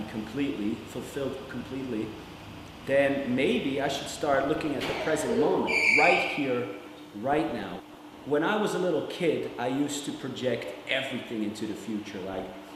completely, fulfilled completely, then maybe I should start looking at the present moment, right here, right now. When I was a little kid, I used to project everything into the future, like